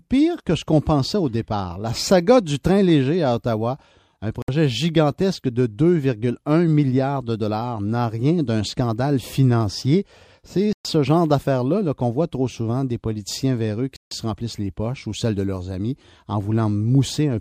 pire que ce qu'on pensait au départ. La saga du train léger à Ottawa, un projet gigantesque de 2,1 milliards de dollars, n'a rien d'un scandale financier. C'est ce genre d'affaires-là qu'on voit trop souvent des politiciens véreux qui se remplissent les poches ou celles de leurs amis en voulant mousser un